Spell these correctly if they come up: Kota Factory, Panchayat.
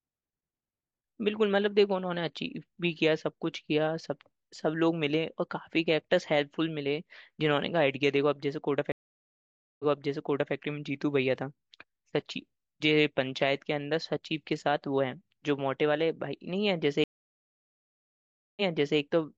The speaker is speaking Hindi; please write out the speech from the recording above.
बिल्कुल मतलब देखो उन्होंने अचीव भी किया सब कुछ किया सब सब लोग मिले और काफी कैरेक्टर्स हेल्पफुल मिले जिन्होंने गाइड किया देखो अब जैसे कोटा फैक्ट्री में जीतू भैया था सचिव जे पंचायत के अंदर सचिव के साथ वो है जो मोटे वाले भाई नहीं है जैसे एक तो